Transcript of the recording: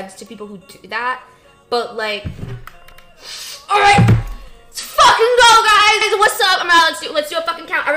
to people who do that, but like all right. Let's fucking go, guys! What's up? I'm out. Let's do, let's do a fucking count.